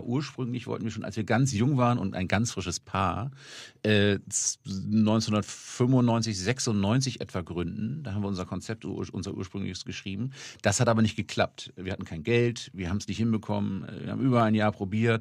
ursprünglich wollten wir schon, als wir ganz jung waren und ein ganz frisches Paar, äh, 1995, 96 etwa gründen. Da haben wir unser Konzept, unser ursprüngliches geschrieben. Das hat aber nicht geklappt. Wir hatten kein Geld, wir haben es nicht hinbekommen. Äh, wir haben über ein Jahr probiert